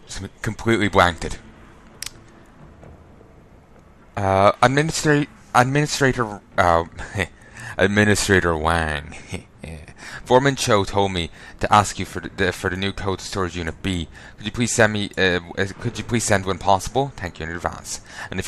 Just completely blanked it. Uh, administrate Administrator, uh, Administrator Wang, Foreman Cho told me to ask you for the for the new code storage unit B. Could you please send me? Uh, uh, could you please send when possible? Thank you in advance. And if